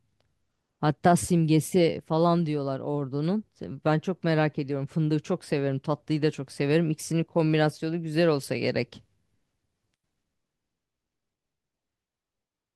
Hatta simgesi falan diyorlar Ordu'nun. Ben çok merak ediyorum. Fındığı çok severim, tatlıyı da çok severim. İkisinin kombinasyonu güzel olsa gerek.